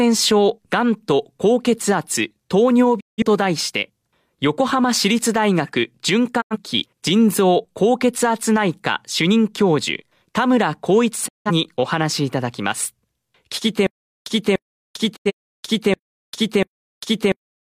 染症、がんと高血圧、糖尿と題して、横浜市立大学循環器腎臓高血圧内科主任教授、田村光一さにお話いただきます。聞き手